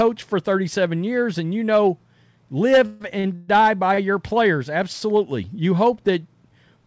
coach for 37 years, and you know, live and die by your players. Absolutely. You hope that